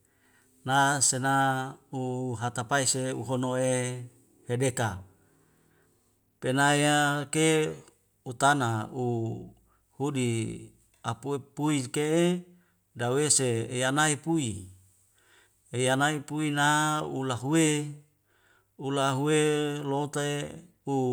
nasena uhatapaese uhono'e hedeka. penaya ke utana u hudi apui pui ke'e dawese eyanae pui eyanae pui na ulahuwe ulahuwe lote u